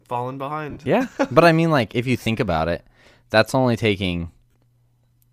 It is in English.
fallen behind. Yeah, but I mean, like, if you think about it, that's only taking.